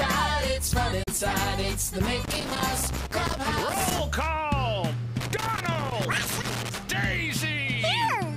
inside. It's the Mickey Mouse Clubhouse. Roll call. Donald. Daisy. Here.